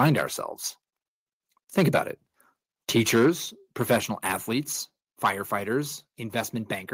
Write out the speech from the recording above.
find ourselves. Think about it teachers, professional athletes, firefighters, investment